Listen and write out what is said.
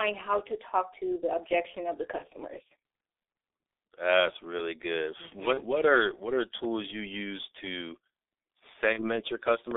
how to talk to the objection of the customers. That's really good. Mm-hmm. What what are what are tools you use to segment your customers